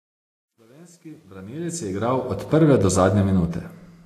Slovenski branilec je igral od prve do zadnje minute.